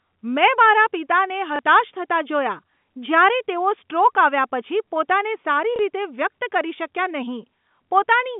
મેં મારા પિતાને હતાશ થતા જોયા જ્યારે તેઓ સ્ટ્રોક આવ્યા પછી પોતાને સારી રીતે વ્યક્ત કરી શક્યા નહીં. પોતાની